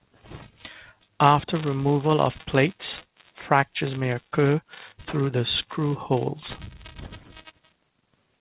After removal of plates, fractures may occur through the screw holes.